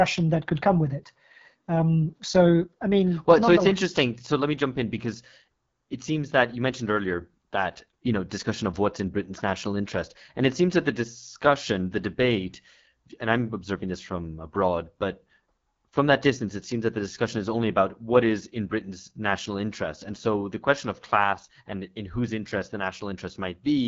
that could come with it. Um, so, I mean, well, so it's interesting. So let me jump in because it seems that you mentioned earlier that you know discussion of what's in Britain's national interest, and it seems that the discussion, the debate, and I'm observing this from abroad, but from that distance, it seems that the discussion is only about what is in Britain's national interest. And so the question of class and in whose interest the national interest might be